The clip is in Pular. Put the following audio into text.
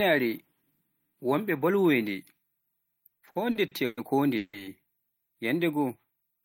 inaare wonɓe mbolwonde, foondete kondeye yanndego